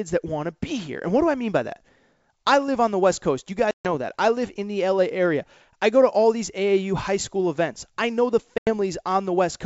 that want to be here. And what do I mean by that? I live on the West Coast. You guys know that. I live in the LA area. I go to all these AAU high school events. I know the families on the West